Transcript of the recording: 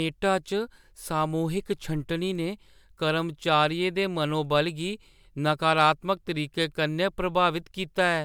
Meta च सामूहिक छंटनी ने कर्मचारियें दे मनोबल गी नकारात्मक तरीके कन्नै प्रभावत कीता ऐ।